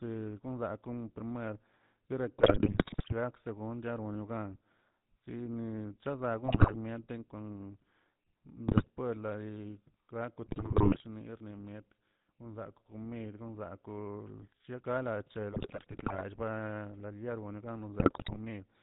daa kon primer yerakadlix gaakze gon charoni gon gan chini chazon gon zakꞌ yanten kon después layi gako to nirni miet gonzako komid gonzako shiegala chegꞌ tarkitlallꞌba lalierano ganobzak komin